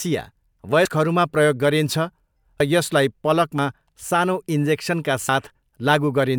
वयस्कहरूमा प्रयोग गरिन्छ र यसलाई पलकमा सानो इन्जेक्सनका साथ लागु गरिन्छ।